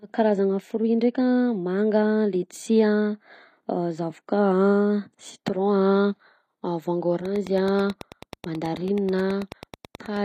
Karazana fruit ndreka a: manga a, letchie a, zavoka a, citron a, voangy ôranzy a, mandarine a, paza